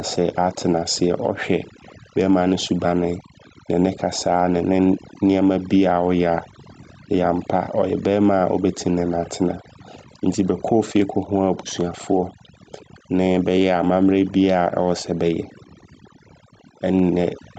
sɛ waate no aseɛ. Ɔhwɛ beema no subane ne ne kasaa ne ne nneɛma bi a ɔyɛ a, ɛyɛ ampa, ɔyɛ beema ɔbɛtim ne no atena. Nti bɛkɔɔ fie kɔhuu abusuafoɔ ne bɛyɛɛ amammerɛ biaa ɛwɔ sɛ bɛyɛ. Ɛnnɛ